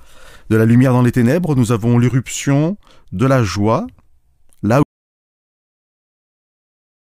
de la lumière dans les ténèbres, nous avons l'irruption de la joie, là